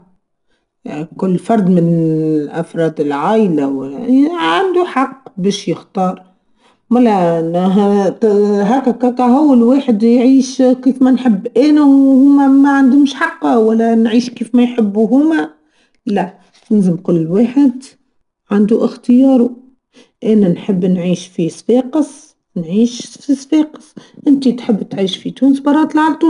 كل فرد من أفراد العايلة عنده حق باش يختار هكاكا هوا الواحد يعيش كيف ما نحب أنا وهما ما عندهمش حق ولا نعيش كيف ما يحبوا هما لا لازم كل الواحد عنده اختيار أنا نحب نعيش في صفاقيس نعيش في صفاقيس أنتي تحبي تعيش في تونس برا طلاع